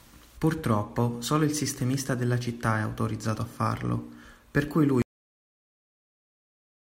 Purtroppo, solo il sistemista della città è autorizzato a farlo, per cui lui